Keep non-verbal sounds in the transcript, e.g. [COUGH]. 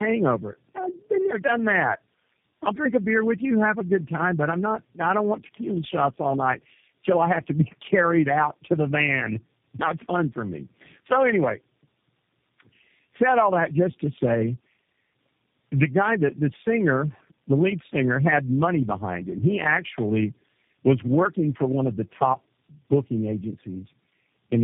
hangover. I'd been there, done that. I'll drink a beer with you, have a good time, but I'm not, I don't want tequila shots all night till I have to be [LAUGHS] carried out to the van. Not fun for me. So, anyway, said all that just to say the guy that the singer, the lead singer, had money behind him. He actually was working for one of the top booking agencies in